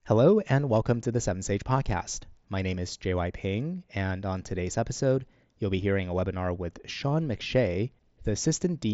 Hello, and welcome to the Seven Sage Podcast. My name is JY Ping, and on today's episode, you'll be hearing a webinar with Sean McShay, the Assistant